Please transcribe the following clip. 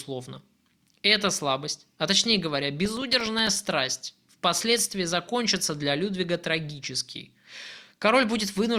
безусловно. Эта слабость, а точнее говоря, безудержная страсть, впоследствии закончится для Людвига трагически. Король будет